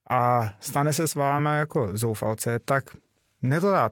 a stane se s vámi jako zoufalce, tak nedodáte